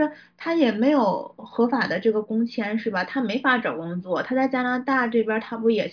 他也没有合法的这个工签，是吧？他没法找工作，他在加拿大这边他不也